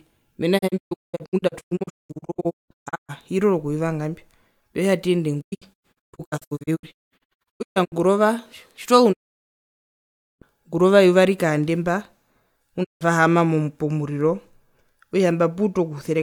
mena rokutja ovina mbyo vyokutja ngunda turi motjihuroo hiroro kuvivanga mbio, mbivanga kutja tuyende ngwi tukasuve uriri, okutja ngurova tjitwazu ngurova eyuva rikaande mba ngunda atwahaama pomuriro okutja imba opuuta okuserekarera